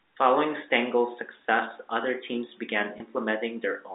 Following Stengel's success, other teams began implementing their own